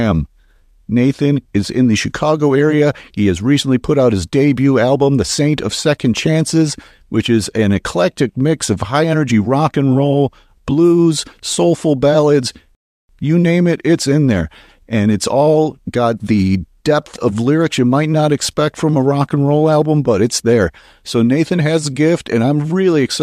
Nathan is in the Chicago area. He has recently put out his debut album, The Saint of Second Chances, which is an eclectic mix of high energy rock and roll, blues, soulful ballads, you name it, it's in there. And it's all got the depth of lyrics you might not expect from a rock and roll album, but it's there. So Nathan has a gift, and I'm really